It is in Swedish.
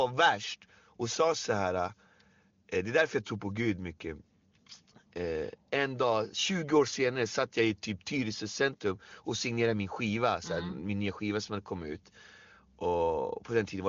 var värst och sa så här. Eh, det är därför jag tror på Gud mycket. Eh, en dag, 20 år senare, satt jag i typ Tyresö centrum och signerade min skiva. Såhär, mm. Min nya skiva som hade kommit ut. Och på den tiden var